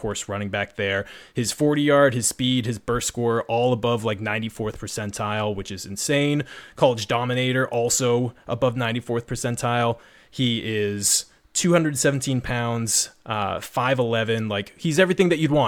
running back there. His 40 yard, his speed, his burst score, all above like 94th percentile, which is insane. College Dominator, also above 94th percentile. He is 217 pounds, uh, 5'11. Like, he's everything that you'd want